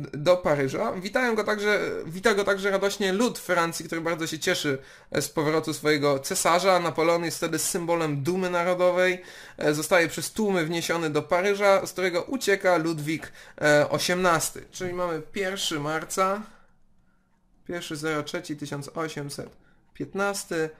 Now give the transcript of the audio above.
do Paryża. Witają go także, wita go także radośnie lud Francji, który bardzo się cieszy e, z powrotu swojego cesarza. Napoleon jest wtedy symbolem dumy narodowej. E, zostaje przez tłumy wniesiony do Paryża, z którego ucieka Ludwik XVIII. Czyli mamy 1 marca Pierwszy 03 1815